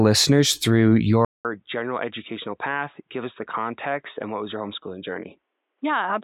listeners through your general educational path? Give us the context and what was your homeschooling journey? Yeah,